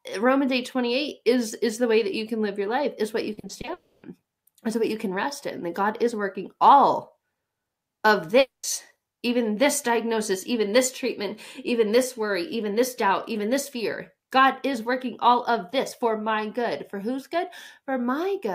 Romans 8:28 is is the way that you can live your life, is what you can stand on, is what you can rest in. That God is working all of this, even this diagnosis, even this treatment, even this worry, even this doubt, even this fear. God is working all of this for my good. For whose good? For my